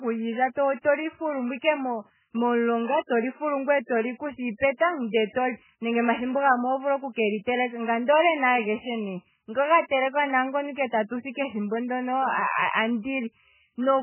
okulilya toli fulumo ike momulonga, toli fulu, ngweye toli kutha iipeta ngwee toli, nenge omathimbo gamwe oho vulu okukeli teleka, ngaye ondoole ne ageshe ne, nga ga telekwa naangono tatu the ike ethombo ndono andili,